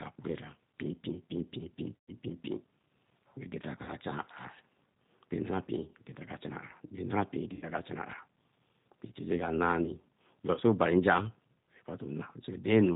ka pien pien pien pien ra egeta ka chan are, bey nara pien ageta ka chan are, bey nara pien ageta ka channa are, bay anu ra kra na eni, because so obari njean ra ba to na.